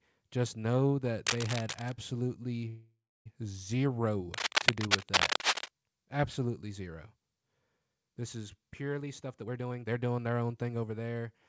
Just know that they had absolutely zero to do with that. Absolutely zero. This is purely stuff that we're doing. They're doing their own thing over there.